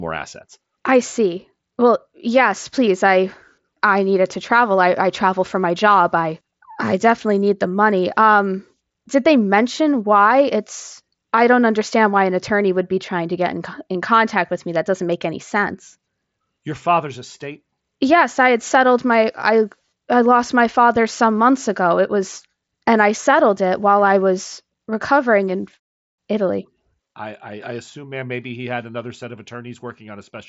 more assets. I see. Well, yes, please. I I needed to travel. I, I travel for my job. I I definitely need the money. Um, did they mention why it's? I don't understand why an attorney would be trying to get in, in contact with me. That doesn't make any sense. Your father's estate. Yes, I had settled my. I I lost my father some months ago. It was, and I settled it while I was recovering in Italy. I I, I assume, ma'am, maybe he had another set of attorneys working on a special